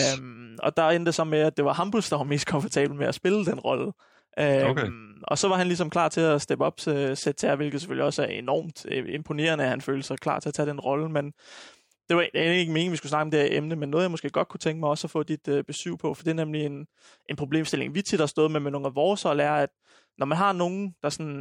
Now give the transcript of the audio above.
Øhm, og der endte det så med, at det var Hampus, der var mest komfortabel med at spille den rolle. Øhm, okay. Og så var han ligesom klar til at steppe op til øh, ZTR, hvilket selvfølgelig også er enormt øh, imponerende, at han følte sig klar til at tage den rolle, men det var egentlig ikke meningen, vi skulle snakke om det her emne, men noget, jeg måske godt kunne tænke mig også at få dit øh, besøg på, for det er nemlig en, en problemstilling, vi tit har stået med med nogle af vores, og lærer, at når man har nogen, der sådan